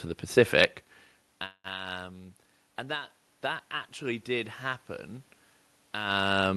the Pacific um, and that that actually did happen. Um,